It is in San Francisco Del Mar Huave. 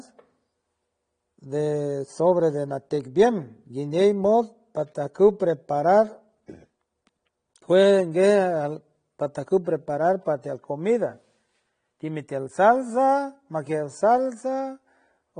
de sobre de natiek umbiem guiñiemb mo pata ku preparar jue gue alpata kuk prepara patial comida y mitiel salsa, makiel salsa,